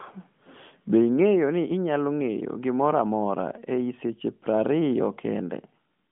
Be ing’eyo ni inyalo ng’eyo gimoro amora ei seche prariyo kende?